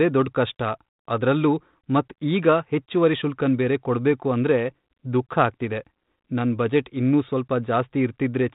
ದೊಡ್ ಕಷ್ಟ ಅದ್ರಲ್ಲೂ ಮತ್ ಈಗ ಹೆಚ್ಚುವರಿ ಶುಲ್ಕನ್ ಬೇರೆ ಕೊಡ್ಬೇಕು ಅಂದ್ರೆ ದುಃಖ ಆಗ್ತಿದೆ. ನನ್ ಬಜೆಟ್ ಇನ್ನೂ ಸ್ವಲ್ಪ ಜಾಸ್ತಿ ಇರ್ತಿದ್ರೆ